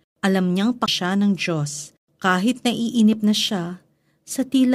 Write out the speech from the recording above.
Alam niyang siya ng Diyos kahit naiinip na siya sa tila